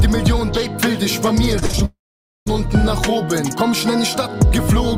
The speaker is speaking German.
die Million, Babe will dich bei mir. Richtung unten nach oben. Komm schnell in die Stadt, geflogen